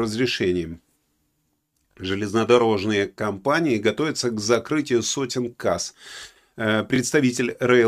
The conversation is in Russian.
разрешением. Железнодорожные компании готовятся к закрытию сотен касс. Э, представитель Rail